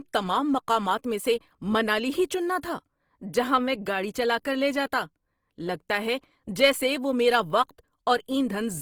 تمام مقامات میں سے منالی ہی چننا تھا جہاں میں گاڑی چلا کر لے جاتا؟ لگتا ہے جیسے وہ میرا وقت اور ایندھن